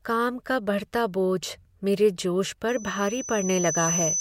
काम का बढ़ता बोझ मेरे जोश पर भारी पड़ने लगा है।